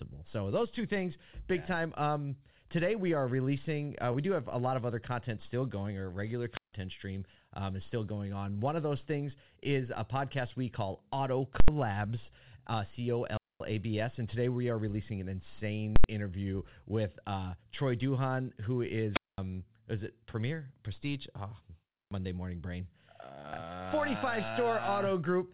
So those two things, big time. Um, today we are releasing. Uh, we do have a lot of other content still going. Our regular content stream um, is still going on. One of those things is a podcast we call Auto Collabs, uh, C O A B S, and today we are releasing an insane interview with uh, Troy Duhon, who is um, is it Premier Prestige? Oh, Monday morning brain. Uh, 45 store auto group